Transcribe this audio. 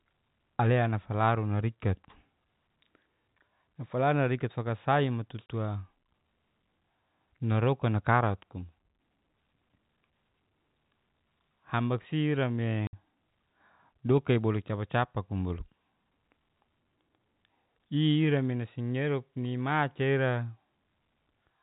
alea nafalaru narikat. Nafalaru narikat fagasaimo tutua naroka nakaratkum, hambaksiram'e doke bole capak-capakum walo. I'ira minasingerukni'ma caira